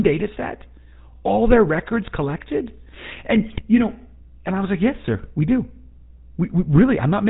data set? All their records collected? And, you know, and I was like, yes, sir, we do. We, we really, I'm not